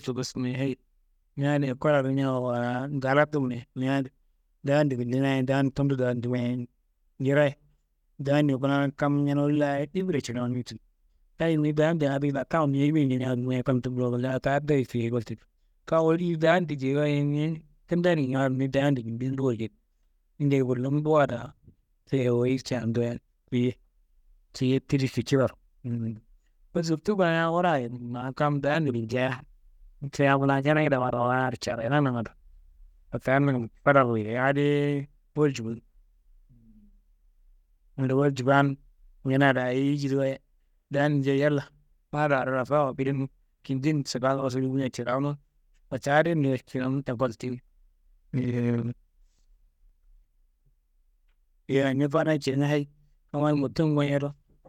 bes mayi, hayi ni adi ekol adi rimia waa ngalatu mayi ni adi ndandi wullimia, ndandi tunundo ndandimiaye njirayi. Ndandimia kuna kam ñene woli laayi ibre cirawunu diye, hayi ni ndandi adi kam woli ye ndandi geyiwaye niyi kindandingaro ndandi wullim bo akedi, njei wullumbuwa daa ti awoyi caandia ciyi tidi kicilaro, wote sirtu kuna yam wurayi ma kam dandi guljeiya, ca yam laayi ñenengedea marrawayiro carayina nangando, wote adi nangando fadan royei adi- ye wolci bo, bundo walci baan, ñenea daa ayiyi jidi wayi, dandinjaye yalla far are laptando kudemu kindinso, kallaso yimia cirawunu, wote adin do cinumu ekollo timi yeyi. Yowo ni fadan cinimia hayi kam adi moton gon yado,